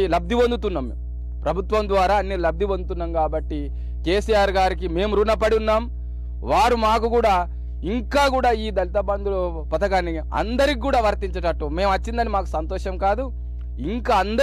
లబ్ధి పొందుతున్నాం మేము ప్రభుత్వం ద్వారా అన్ని లబ్ధి పొందుతున్నాం కాబట్టి కేసీఆర్ గారికి మేము రుణపడి ఉన్నాం వారు మాకు కూడా ఇంకా కూడా ఈ దళిత బంధువుల పథకాన్ని అందరికి కూడా వర్తించేటట్టు మేము వచ్చిందని మాకు సంతోషం కాదు ఇంకా అందరికీ